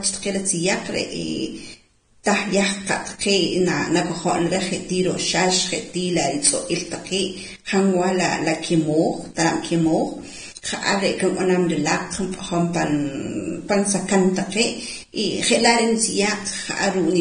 taqee' la tziyaq tah yah qa' taqee' nakojom ala reh je' tii rooxax je' tii la rutz'o'il taqee' han nwaa la kemooj talab' kemooj ja'ar re' aka nb'anam relaq np'ojom pan sakan taqee' y je' laa' re' nitziyaaq ja'ar ruu'